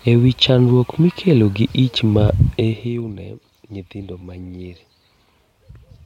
ewi chandruok mikelo gi ich ma ihiune nyithindo ma nyiri.